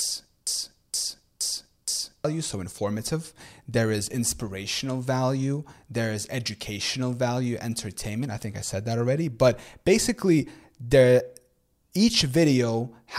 value, so informative. There is inspirational value. There is educational value, entertainment. I think I said that already. But basically, there each video